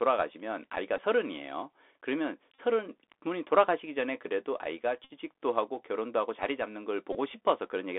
돌아가시면 아이가 30이에요. 그러면 30 부모님 돌아가시기 전에 그래도 아이가 취직도 하고 결혼도 하고 자리 잡는 걸 보고 싶어서 그런 얘기를